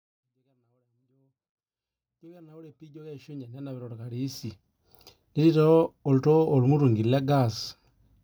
amu ijo kenaura ijo keishunye netii ormutungu lorgaa